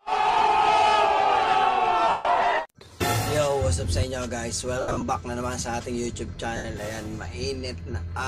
Yo, what's up sa inyo guys? Welcome back na naman sa ating YouTube channel. Ayan, mainit na